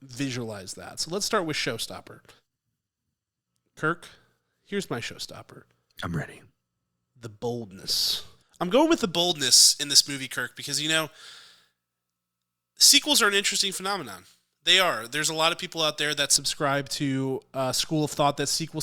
visualize that. So let's start with Showstopper. Kirk, here's my showstopper. I'm ready. The boldness. I'm going with the boldness in this movie, Kirk, because you know, sequels are an interesting phenomenon. They are. There's a lot of people out there that subscribe to a uh, school of thought that sequels